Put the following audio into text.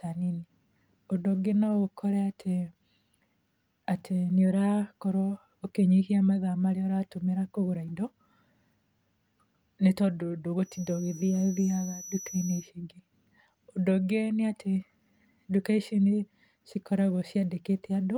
nini ŭndŭ ŭngĩ no ŭkorw atĩ nĩŭrakorwo ŭkĩnyihia mathaa marĩa ŭratŭmĩra kŭgŭra indo nĩtondŭ dŭgŭtida ŭgĩthiathiaga ndŭkainĩ ici ingĩ. ŭndŭ ŭngĩ nĩ atĩ ndŭka ici nĩcikoragwo ciandĩmĩte andŭ